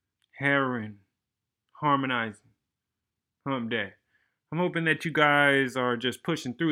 Herring, harmonizing, hump day. I'm hoping that you guys are just pushing through